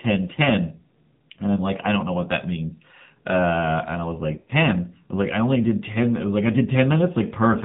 10 10. And I'm like, I don't know what that means. Uh, and I was like, 10. I was like, I only did 10. It was like, I did 10 minutes? Like, perfect.